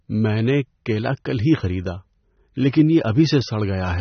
میں نے کیلا کل ہی خریدا لیکن یہ ابھی سے سڑ گیا